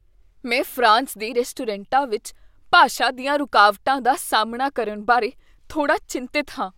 ਮੈਂ ਫਰਾਂਸ ਦੇ ਰੈਸਟੋਰੈਂਟਾਂ ਵਿੱਚ ਭਾਸ਼ਾ ਦੀਆਂ ਰੁਕਾਵਟਾਂ ਦਾ ਸਾਹਮਣਾ ਕਰਨ ਬਾਰੇ ਥੋੜ੍ਹਾ ਚਿੰਤਤ ਹਾਂ।